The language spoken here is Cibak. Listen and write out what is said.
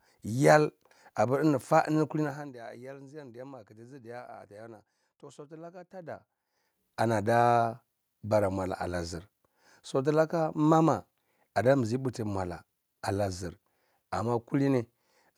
yal apir eni fan da yal jirar ni ma gi khitiji diya-ah atayana toh sauti laka tada anada bara nwala ana zhir, saudi laka mama achamigi mwala ana zhir amma kulini